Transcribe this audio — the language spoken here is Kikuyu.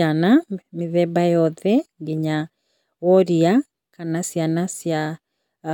ciana mĩthemba yothe nginya woria kana ciana cia